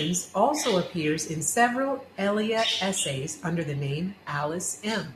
also appears in several Elia essays under the name "Alice M".